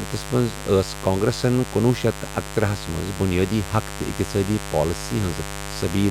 صدارتس منٛز ٲس کانگریسن کنُۄہ شیتھ تہٕ اکتٔرہ ہَس منٛز 'بنیادی حق تہٕ اقتصٲدی پالیسی' ہنٛز سٔبیٖل